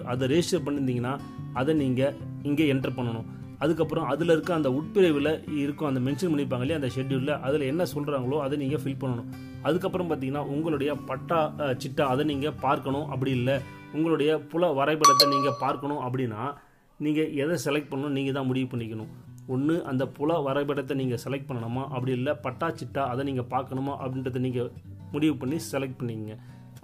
அதை ரெஜிஸ்டர் பண்ணியிருந்தீங்கன்னா அதை நீங்கள் இங்கே என்டர் பண்ணணும் அதுக்கப்புறம் அதில் இருக்க அந்த உட்பிரிவில் இருக்கும் அந்த மென்ஷன் பண்ணிப்பாங்களே இல்லையா அந்த ஷெட்யூலில் அதில் என்ன சொல்கிறாங்களோ அதை நீங்கள் ஃபில் பண்ணணும் அதுக்கப்புறம் பார்த்தீங்கன்னா உங்களுடைய பட்டா சிட்டா அதை நீங்கள் பார்க்கணும் அப்படி இல்லை உங்களுடைய புல வரைபடத்தை நீங்கள் பார்க்கணும் அப்படின்னா நீங்கள் எதை செலக்ட் பண்ணணும் நீங்கள் தான் முடிவு பண்ணிக்கணும் ஒன்று அந்த புல வரைபடத்தை நீங்கள் செலக்ட் பண்ணணுமா அப்படி இல்லை பட்டா சிட்டா அதை நீங்கள் பார்க்கணுமா அப்படின்றத நீங்கள் முடிவு பண்ணி செலக்ட் பண்ணிக்கங்க